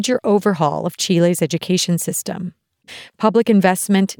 overhaul of Chile's education system. Public investment